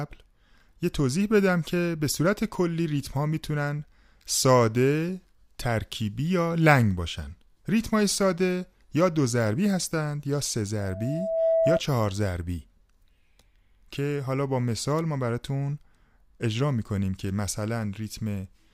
یه توضیح بدم که به صورت کلی ریتم ها میتونن ساده، ترکیبی یا لنگ باشن ریتم های ساده یا دو ضربی هستند یا سه ضربی یا چهار ضربی که حالا با مثال ما براتون اجرا میکنیم که مثلا ریتم